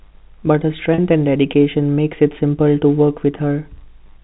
but her strength and dedication makes IT simple to work with her